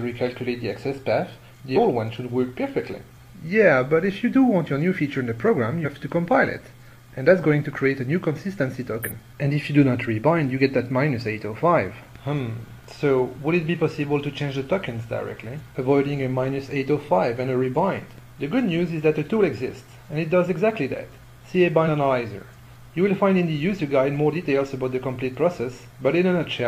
recalculate the access path, the old one should work perfectly. Yeah, but if you do want your new feature in the program, you have to compile it and that's going to create a new consistency token. And if you do not rebind, you get that minus 805. Hmm. So, would it be possible to change the tokens directly, avoiding a minus 805 and a rebind? The good news is that a tool exists, and it does exactly that, CA Bind Analyzer. You will find in the user guide more details about the complete process, but in a nutshell,